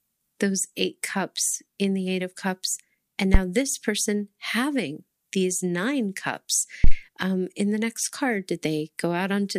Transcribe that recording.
those eight cups in the Eight of Cups? And now this person having these nine cups um, in the next card. Did they go out onto